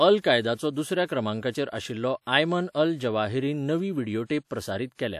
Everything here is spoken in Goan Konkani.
अल कायदाचो दुसर्या क्रमांकाचेर आशिल्लो आयमन अल जवाहिरीन नवी व्हिडियोटेप प्रसारीत केल्या.